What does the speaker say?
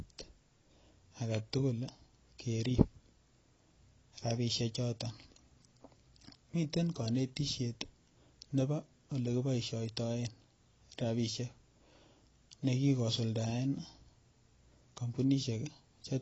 ake tugul kerip rapishe choton miten kanetishet nebo olekiboishoitoen rapishek nekikosuldaen kampunishek che